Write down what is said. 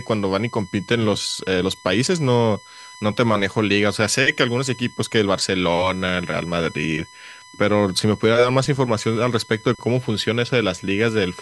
cuando van y compiten los, eh, los países, no, no te manejo liga. O sea, sé que algunos equipos que el Barcelona, el Real Madrid, pero si me pudiera dar más información al respecto de cómo funciona eso de las ligas del